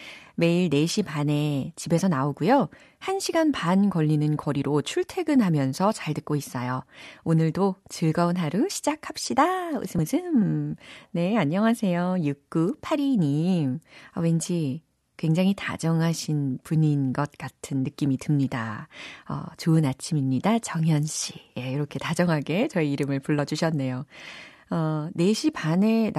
매일 4시 반에 집에서 나오고요. 1시간 반 걸리는 거리로 출퇴근하면서 잘 듣고 있어요. 오늘도 즐거운 하루 시작합시다. 웃음 웃음. 네, 안녕하세요. 6982님. 아, 왠지 굉장히 다정하신 분인 것 같은 느낌이 듭니다. 어, 좋은 아침입니다. 정현 씨. 예, 이렇게 다정하게 저희 이름을 불러주셨네요. 어, 4시 반에